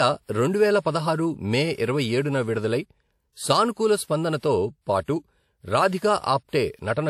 రెండువేల పదహారు మే ఇరవైఏడున విడుదలై సానుకూల స్పందనతో పాటు రాధికా ఆప్టే నటనకు